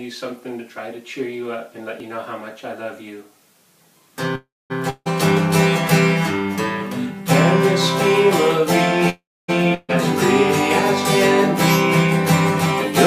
you something to try to cheer you up and let you know how much I love you. you're as pretty as And